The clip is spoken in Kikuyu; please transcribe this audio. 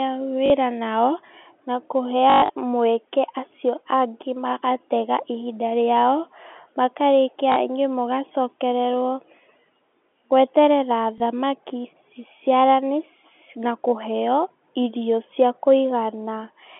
wĩra nao, na kũhe mweke acio angĩ magatega ihinda rĩao, makarĩkia inyuĩ mũgacokererwo gweterera thamaki ciciarane na kũheyo irio cia kũigana,